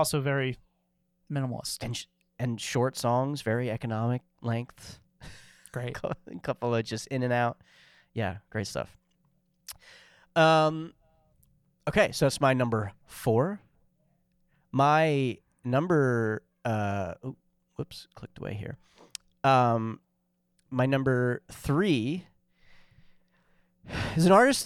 also very minimalist and sh- and short songs, very economic length. Great, a couple of just in and out. Yeah, great stuff. Um, okay, so that's my number four. My number, uh, oh, whoops, clicked away here. Um, my number three is an artist